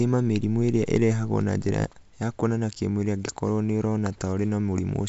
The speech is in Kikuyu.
gwĩthima mĩrimũ ĩrĩa ĩrehagwo na njĩra ya kuonana kĩmwĩrĩ angĩkorũo nĩ ũrona ta ũrĩ na mũrimũ